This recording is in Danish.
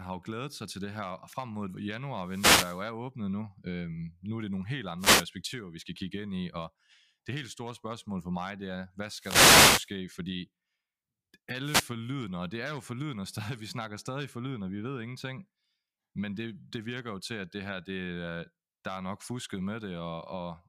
har jo glædet sig til det her frem mod januar-vindue, der jo er åbnet nu. Øhm, nu er det nogle helt andre perspektiver, vi skal kigge ind i, og det helt store spørgsmål for mig, det er, hvad skal der så nu ske, fordi alle forlydende, og det er jo forlydende stadig, vi snakker stadig forlydende, vi ved ingenting, men det, det virker jo til, at det her, det, der er nok fusket med det, og, og